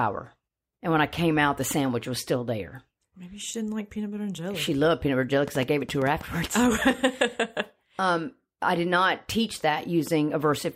shower. And when I came out, the sandwich was still there. Maybe she didn't like peanut butter and jelly. She loved peanut butter jelly because I gave it to her afterwards. Oh. um, I did not teach that using aversive